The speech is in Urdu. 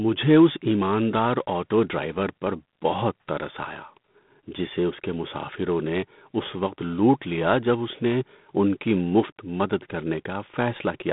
‏مجھے اس ایماندار آٹو ڈرائیور پر بہت ترس آیا جسے اس کے مسافروں نے اس وقت لوٹ لیا جب اس نے ان کی مفت مدد کرنے کا فیصلہ کیا